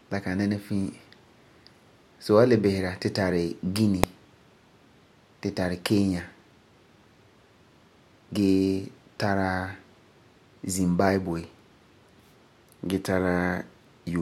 la kan dɛna fii. Gee tara